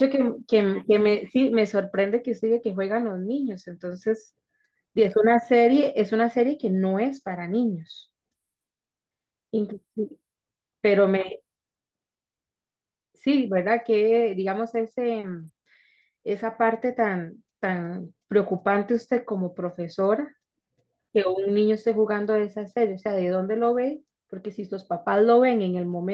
que, que, que me, sí, me sorprende que usted diga que juegan los niños. Entonces, y es una serie, es una serie que no es para niños. Inclusi- Pero me, sí, ¿verdad? Que digamos ese, mm, esa parte tan, tan preocupante usted como profesora, que un niño esté jugando a esa serie, o sea, ¿de dónde lo ve? Porque si sus papás lo ven en el momento